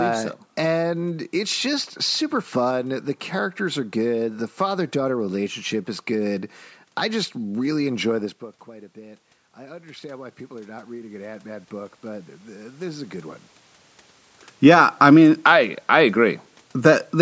uh, so. and it's just super fun. The characters are good. The father daughter relationship is good. I just really enjoy this book quite a bit. I understand why people are not reading an Ant Man book, but th- this is a good one. Yeah, I mean, I I agree that they